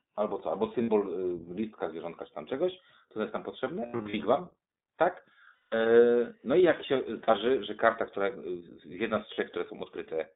albo co, albo symbol y, listka, zwierzątka czy tam czegoś, co jest tam potrzebne, lub wigwam, tak? no i jak się zdarzy, że karta, która, y, jedna z trzech, które są odkryte,